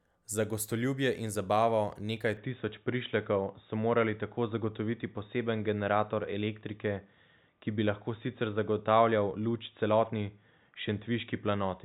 Za gostoljubje in zabavo nekaj tisoč prišlekov so morali tako zagotoviti poseben generator elektrike, ki bi lahko sicer zagotavljal luč celotni Šentviški planoti.